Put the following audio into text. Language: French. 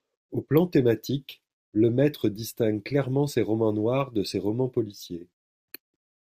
Au plan thématique, Lemaitre distingue clairement ses romans noirs de ses romans policiers.